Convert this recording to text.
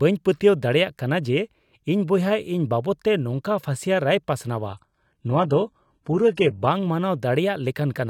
ᱵᱟᱹᱧ ᱯᱟᱹᱛᱭᱟᱹᱣ ᱫᱟᱲᱮᱭᱟᱜ ᱠᱟᱱᱟ ᱡᱮ ᱤᱧ ᱵᱚᱭᱦᱟ ᱤᱧ ᱵᱟᱵᱚᱫᱛᱮ ᱱᱚᱝᱠᱟ ᱯᱷᱟᱹᱥᱤᱭᱟᱹᱨᱟᱭ ᱯᱟᱥᱱᱟᱣᱟ ᱾ ᱱᱚᱣᱟ ᱫᱚ ᱯᱩᱨᱟᱹ ᱜᱮ ᱵᱟᱝ ᱢᱟᱱᱟᱣ ᱫᱟᱲᱮᱭᱟᱜ ᱞᱮᱠᱟᱱ ᱠᱟᱱᱟ